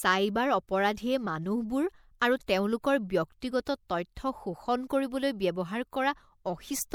cyber অপৰাধীয়ে মানুহবোৰ আৰু তেওঁলোকৰ ব্যক্তিগত তথ্য শোষণ কৰিবলৈ ব্যৱহাৰ কৰা অশিষ্ট